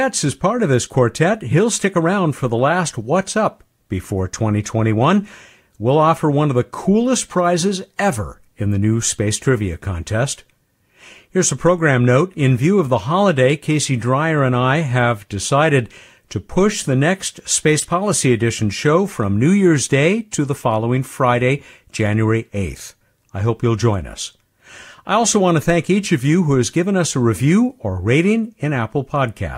Betts is part of this quartet. He'll stick around for the last What's Up before 2021. We'll offer one of the coolest prizes ever in the new Space Trivia Contest. Here's a program note. In view of the holiday, Casey Dreyer and I have decided to push the next Space Policy Edition show from New Year's Day to the following Friday, January 8th. I hope you'll join us. I also want to thank each of you who has given us a review or rating in Apple Podcasts